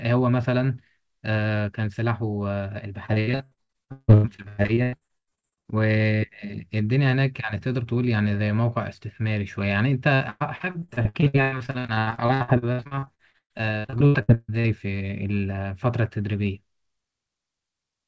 هو مثلا آه كان سلاحه آه البحرية فهو كان في البحرية والدنيا هناك يعني تقدر تقول يعني زي موقع استثماري شوية يعني أنت ع- حابب تحكي لي يعني مثلا أنا أو أنا حابب أسمع آه، تجربتك كانت إزاي في الفترة التدريبية